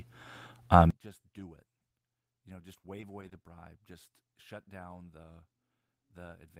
Um, just do it. You know, just wave away the bribe. Just shut down the the advance,